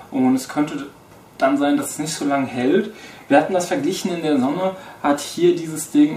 und es könnte dann sein, dass es nicht so lange hält. Wir hatten das verglichen in der Sonne, hat hier dieses Ding